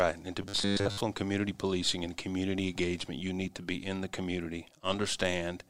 right. And to be successful in community policing and community engagement, you need to be in the community, understand,